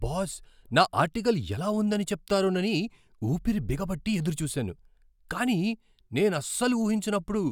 boss నా article ఎలా ఉందని చెప్తారోనని ఊపిరి బిగబట్టి ఎదురుచూసాను, కానీ నేనసలు ఊహించనప్పుడు